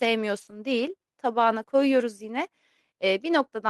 sevmiyorsun değil, tabağına koyuyoruz yine. Ee, bir noktadan